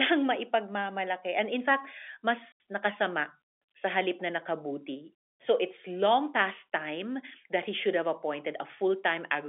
maipagmamalaki. And in fact, mas nakasama sa halip na nakabuti. So it's long past time that he should have appointed a full time